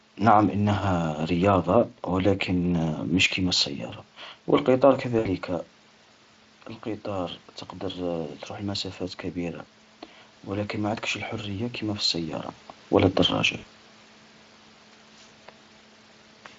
نعم إنها رياضة لكن مش كيما السيارة. القطار كذلك، القطار تقدر تروح لمسافات كبيرة، ولكن ما عدكش الحرية كيما في السيارة ولا الدراجة.